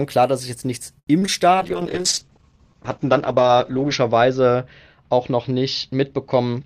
klar, dass es jetzt nichts im Stadion ist. Hatten dann aber logischerweise auch noch nicht mitbekommen,